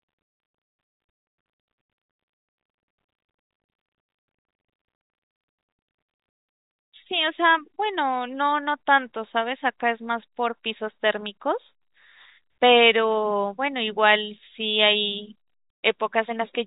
Sí, o sea, bueno, no, no tanto, ¿sabes? Acá es más por pisos térmicos, pero bueno, igual sí hay épocas en las que